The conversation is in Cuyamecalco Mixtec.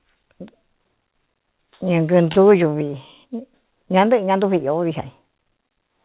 ueñɨɨnt uvi ña ntɨꞌɨ ña ntúv ió viꞌ ai